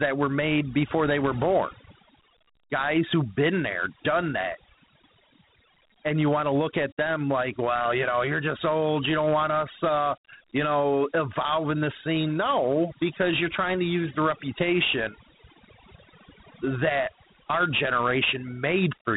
that were made before they were born. Guys who've been there, done that. And you want to look at them like, well, you know, you're just old. You don't want us, uh, you know, evolve in the scene. No, because you're trying to use the reputation that our generation made for